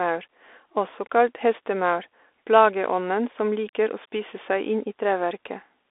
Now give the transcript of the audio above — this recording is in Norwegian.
også kalt hestemaur, plageånden som liker å spise seg inn i treverket?